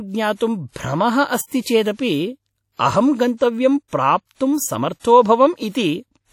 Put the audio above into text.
ज्ञातुं भ्रमः अस्ति चेदपि, अहं गन्तव्यं प्राप्तुं समर्थोऽभवम् इति